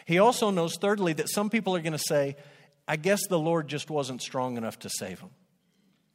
He also knows, thirdly, that some people are going to say, I guess the Lord just wasn't strong enough to save them.